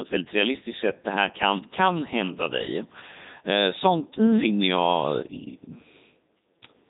ett väldigt realistiskt sätt, det här kan, kan hända dig. Eh, sånt mm. finner jag